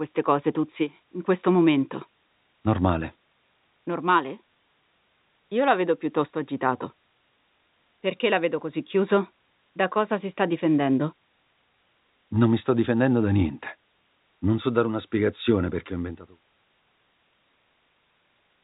queste cose, Tuzzi, in questo momento? Normale. Normale? Io la vedo piuttosto agitato. Perché la vedo così chiuso? Da cosa si sta difendendo? Non mi sto difendendo da niente. Non so dare una spiegazione perché ho inventato quella roba. Perché non riesce